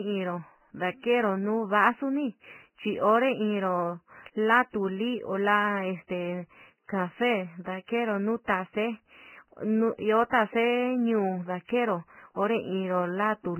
ninduu ndakenru nuu vasuni xhi onre vinruu la tuli la cafe, ndakenruu nuu taxe'e nu iho taxe'e ñuu ndakeru onre inruu la